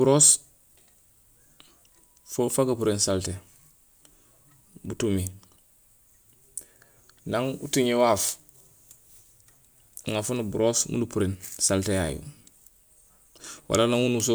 fuburoos, fo faa gapuréén saalté butumi, naŋ utiŋé waaf, nuŋaar fo nuburoos miin upuréén saalté yayu. Wala naŋ unuso